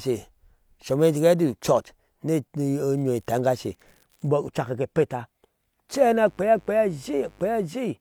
shom e inte ke hɛɛ ɛti u church ni onyoo etɛngashe imbɔɔ ucakke ge petta. ucɛihano akpea akpea azhei, okpea azhei